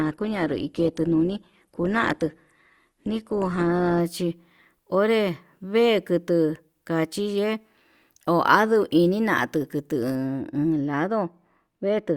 iketuru nuni kunatuu, nikujan chí onré vee kutu kachi yee ohando inina nkutu en iin lado vetuu